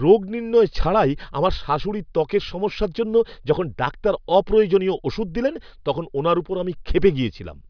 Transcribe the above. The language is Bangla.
রোগ নির্ণয় ছাড়াই আমার শাশুড়ির ত্বকের সমস্যার জন্য যখন ডাক্তার অপ্রয়োজনীয় ওষুধ দিলেন তখন ওনার ওপর আমি ক্ষেপে গিয়েছিলাম।